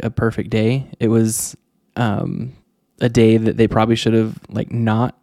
a perfect day. It was um, a day that they probably should have like not